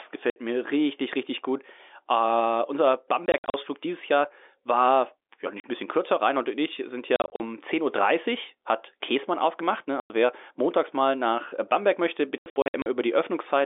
gefällt mir richtig, richtig gut. Äh, unser Bamberg-Ausflug dieses Jahr war ja, nicht ein bisschen kürzer. Reinhold und ich sind ja um 10.30 Uhr, hat Käsmann aufgemacht. Ne? Also wer montags mal nach Bamberg möchte, bitte vorher immer über die Öffnungszeiten